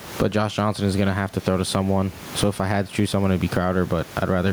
but Josh Johnson is gonna have to throw to someone. So if I had to choose someone, it'd be Crowder, but I'd rather